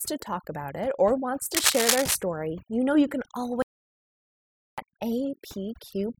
to talk about it or wants to share their story, you know you can always at apqpodcast